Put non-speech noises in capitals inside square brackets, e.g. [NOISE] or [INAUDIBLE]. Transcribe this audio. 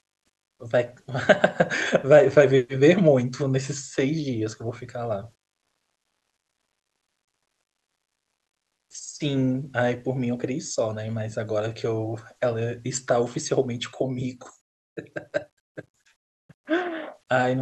Vai, [LAUGHS] vai, vai viver muito nesses seis dias que eu vou ficar lá. Sim, ai, por mim eu criei só, né? Mas agora que eu, ela está oficialmente comigo, ai, não